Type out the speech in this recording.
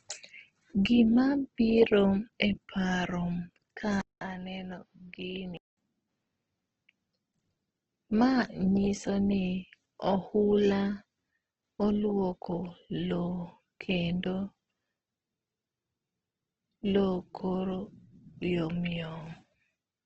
Gima biro e paro ka aneno gini, ma nyiso ni ohula oluoko low kendo low koro yom yom.